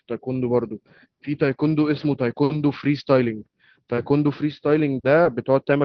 التايكوندو برضو في تايكوندو اسمه تايكوندو فري ستايلينج تايكوندو فري ستايلينج ده بتقعد تعمل